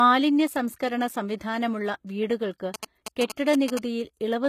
മാലിന്യ സംസ്കരണ സംവിധാനമുള്ള വീടുകൾക്ക് കെട്ടിട നികുതിയിൽ ഇളവ്